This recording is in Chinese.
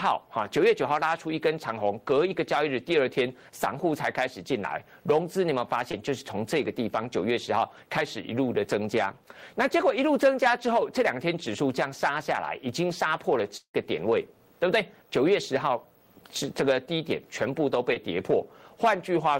号，哈，九月九号拉出一根长红，隔一个交易日，第二天散户才开始进来融资。你有没有发现，就是从这个地方，九月十号开始一路的增加。那结果一路增加之后，这两天指数这样杀下来，已经杀破了这。点位对不对？九月十号是这个低点全部都被跌破。换句话